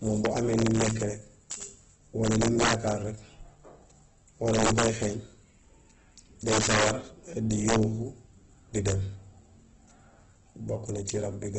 Moom bu amee lim lekk rekk walla lim yaakaar rekk walla li koy xeeñ day sawar di yuuxu, di dem. Bokk na ci rab bi